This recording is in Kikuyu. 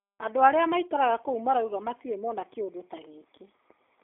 Andũ arĩa maikaraga kũu marauga matĩrĩ mona kĩũndu ta gĩkĩ